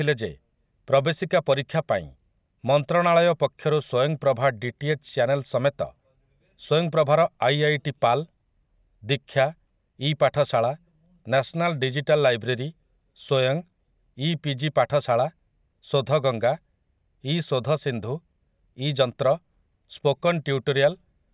ଯେ ପ୍ରବେଶିକା ପରୀକ୍ଷା ପାଇଁ ମନ୍ତ୍ରଣାଳୟ ପକ୍ଷରୁ ସ୍ୱୟଂପ୍ରଭା ଡିଟିଏଚ୍ ଚାନେଲ୍ ସମେତ, ସ୍ୱୟଂପ୍ରଭାର IIT PAL, Diksha, ePathshala, national digital library, Swayam, e PG Pathshala, Shodhganga, e Shodhsindhu, e Yantra, spoken tutorial